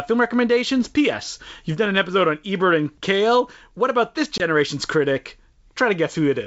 film recommendations. P.S. You've done an episode on Ebert and Kael. What about this generation's critic? Try to guess who it